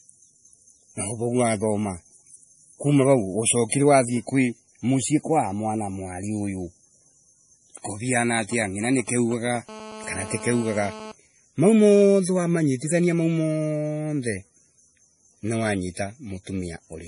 Na vau niwathoma kuma vau, ucokire wathii kwi mucii kwaa mwanamwari, kuviana atia Ngina nike wugaga Kana tike wugaga Mau moothe wamanyitanithia mau mothe niwanyita mutumia uria